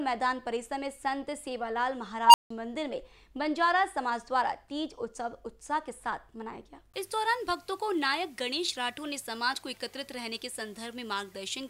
मैदान परिसर में संत सेवालाल महाराज मंदिर में बंजारा समाज द्वारा तीज उत्सव उत्साह के साथ मनाया गया इस दौरान भक्तों को नायक गणेश राठौर ने समाज को एकत्रित रहने के संदर्भ में मार्गदर्शन